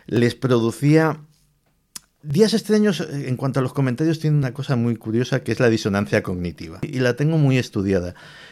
les producía... Días extraños eh, en cuanto a los comentarios tiene una cosa muy curiosa que es la disonancia cognitiva y la tengo muy estudiada.